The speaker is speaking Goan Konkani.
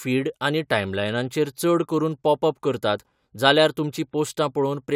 फीड आनी टाईमलायनांचेर चड करून पॉप अप करतात जाल्यार तुमचीं पोस्टां पळोवन